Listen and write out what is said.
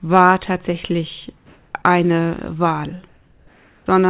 war tatsächlich eine Wahl, sondern